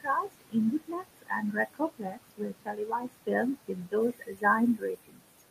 contrast, IndiePlex and RetroPlex will televise films with those assigned ratings.